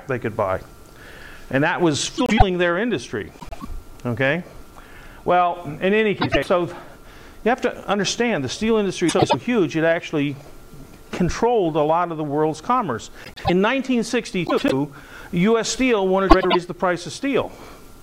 they could buy. And that was fueling their industry. Okay? Well, in any case, so you have to understand the steel industry is so huge, it actually controlled a lot of the world's commerce. In 1962, U.S. Steel wanted to raise the price of steel